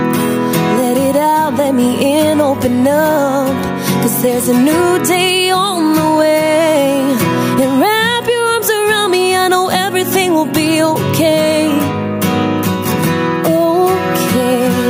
Let it out, let me in, open up, cause there's a new day on the way.